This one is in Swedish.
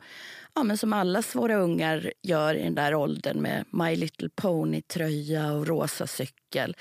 ja, men som alla våra ungar gör i den där åldern med My Little Pony-tröja och rosa cykel.